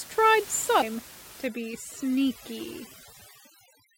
tried subtle. Time to be sneaky.